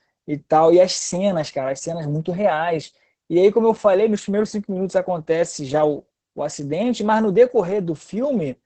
e tal, e as cenas, cara, as cenas muito reais. E aí, como eu falei, nos primeiros cinco minutos acontece já o, o acidente, mas no decorrer do filme,